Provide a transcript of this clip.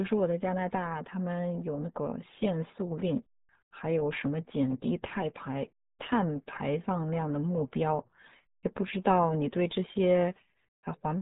如说我在加拿大，他们有那个限塑令，还有什么减低碳排碳排放量的目标，也不知道你对这些啊环